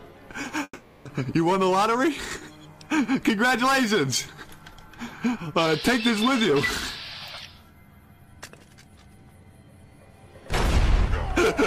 you won the lottery? Congratulations! Uh, take this with